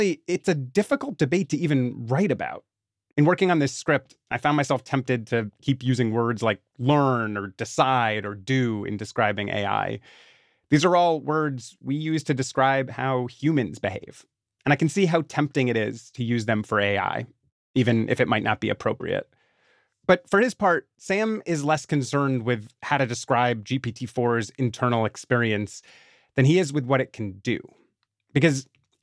it's a difficult debate to even write about. In working on this script, I found myself tempted to keep using words like learn or decide or do in describing AI. These are all words we use to describe how humans behave. And I can see how tempting it is to use them for AI, even if it might not be appropriate. But for his part, Sam is less concerned with how to describe GPT 4's internal experience than he is with what it can do. Because